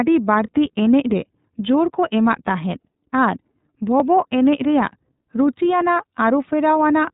ᱟᱹᱰᱤ ᱵᱟᱹᱲᱛᱤ ᱮᱱᱮᱡ ᱨᱮ ᱡᱳᱨ ᱠᱚ ᱮᱢᱟᱜ ᱛᱟᱦᱮᱸᱫ ᱟᱨ ᱵᱷᱚᱵᱚᱜᱽ ᱮᱱᱮᱡ ᱨᱮᱭᱟᱜ ᱨᱩᱪᱤᱭᱟᱱᱟᱜ, ᱟᱨᱩᱯᱷᱮᱨᱟᱣ ᱟᱱᱟᱜ